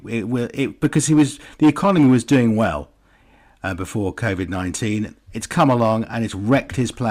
it will, it, because he was, the economy was doing well. before COVID 19, it's come along and it's wrecked his plans,